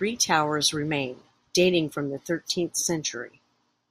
towers remain, dating from the thirteenth century.